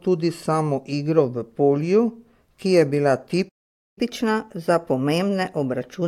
tudi s samo igro v polju, ki je bila tipična za pomembne obračune